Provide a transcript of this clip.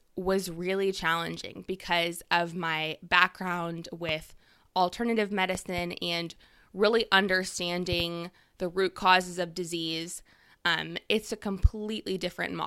was really challenging because of my background with alternative medicine and really understanding the root causes of disease. Um, it's a completely different